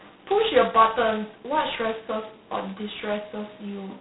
push your buttons what stresses or distresses you